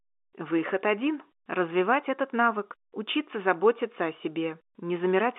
Выход один – развивать этот навык, учиться заботиться о себе, не замирать